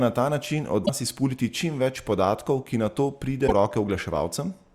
na ta način od nas izpuliti čim več podatkov, ki nato pridejo v roke oglaševalcem?